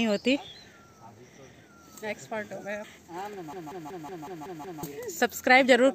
होती एक्सपर्ट हो गए सब्सक्राइब हम्म, जरूर